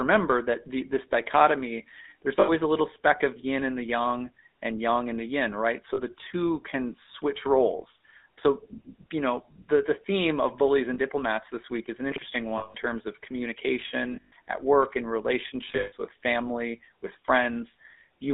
remember that the, this dichotomy there's always a little speck of yin and the yang and yang and the yin, right? So the two can switch roles. So, you know, the, the theme of bullies and diplomats this week is an interesting one terms of communication at work, in relationships with family, with friends. You